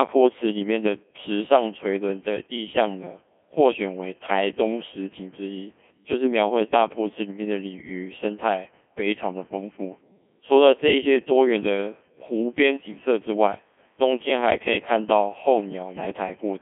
坡池里面的池上垂纶的意象呢，获选为台东十景之一，就是描绘大坡池里面的鲤鱼生态非常的丰富。除了这些多元的湖边景色之外，冬天还可以看到候鸟来台过